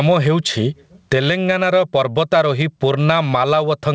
ନାମ ହେଉଛି ତେଲେଙ୍ଗାନାର ପର୍ବତାରୋହୀ ପୂର୍ଣ୍ଣା ମାଲାୱଥଙ୍କର